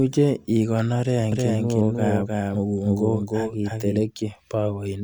Imuche ikoronoren kinuokab mukunkok ak iterekyi bakoinik